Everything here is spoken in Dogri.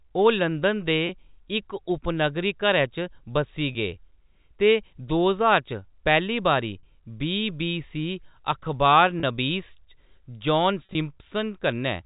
ओह्‌‌ लंदन दे इक उपनगरी घरै च बस्सी गे ते दे ज्हार च पैह्‌ली बारी बी.बी.सी. अखबारनबीस जान सिम्पसन कन्नै